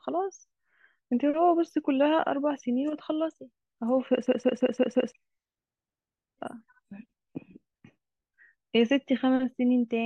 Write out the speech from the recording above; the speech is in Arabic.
خلاص انت هو بس كلها اربع سنين وتخلصي اهو في يا ستي خمس سنين